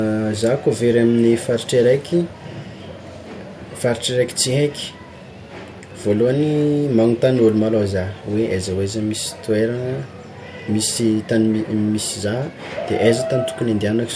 Zah koa very amy faritry araiky, faritry raiky tsy haiky, voalohany magnotany ôlo malôha zah hoe aiza ho aiza misy toerana misy tany mi- misy zah de aiza tany tokony andehanako izy